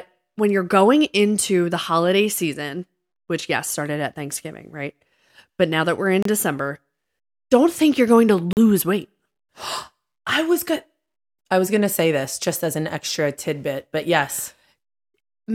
when you're going into the holiday season, which, yes, started at Thanksgiving, right? But now that we're in December, don't think you're going to lose weight. I was good. I was going to say this just as an extra tidbit, but yes.